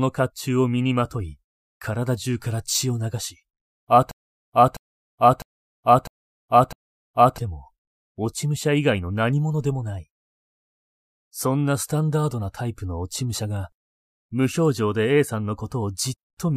の甲冑を身にまとい、体中から血を流し、頭ても、落ち武者以外の何者でもない。そんなスタンダードなタイプの落ち武者が、無表情で A さんのことをじっと